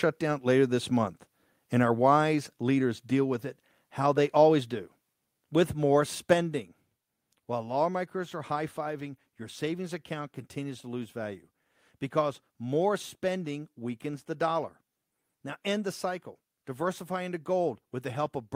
shutdown later this month, and our wise leaders deal with it how they always do with more spending. While lawmakers are high fiving, your savings account continues to lose value because more spending weakens the dollar. Now, end the cycle. Diversify into gold with the help of